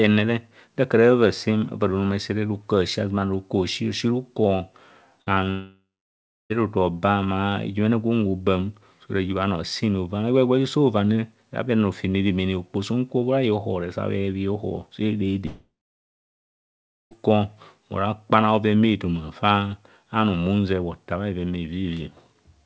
re nta akura ava sem azumana ruko hosi, si ruko, ma ohuma osa bhm ma ujumene gw unwe obam ora hiyubha bhano siin ame ova. egbeeoho egbee gwaa ame oso ova anire san bhenang rofem redemene okpoho sa hnkubho bha bhihoh bhereb bhihoho.